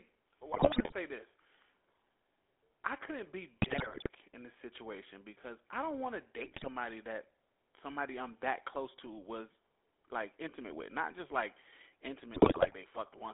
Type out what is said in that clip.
I want to say this. I couldn't be Derek in this situation because I don't want to date somebody that somebody I'm that close to was like intimate with. Not just like intimate with like they fucked once